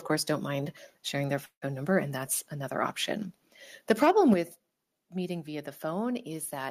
course, don't mind sharing their phone number, and that's another option. The problem with meeting via the phone is that